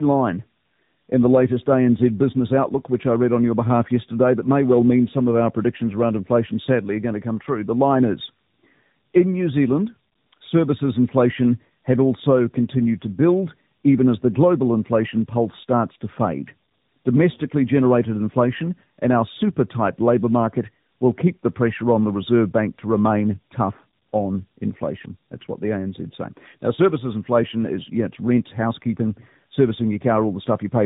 line in the latest ANZ Business Outlook, which I read on your behalf yesterday, that may well mean some of our predictions around inflation, sadly, are going to come true. The line is In New Zealand, services inflation had also continued to build, even as the global inflation pulse starts to fade. Domestically generated inflation and our super tight labour market will keep the pressure on the Reserve Bank to remain tough on inflation. That's what the ANZ say. Now, services inflation is, yeah, it's rents, housekeeping, servicing your car, all the stuff you pay